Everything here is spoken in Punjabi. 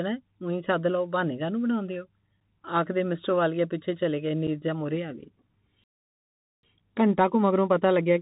ਉਹੀ ਸੱਦ ਲਓ ਬਾਨੇਗਾ ਨੂੰ ਬਣਾਉਂਦੇ ਹੋ ਆਖਦੇ ਮਿਸਟਰ ਵਾਲੀਆ ਪਿੱਛੇ ਚਲੇ ਗਏ ਨੀਰਜਾ ਮੋਰੇ ਆ ਗਈ ਘੰਟਾ ਕੁ ਮਗਰੋਂ ਪਤਾ ਲੱਗਿਆ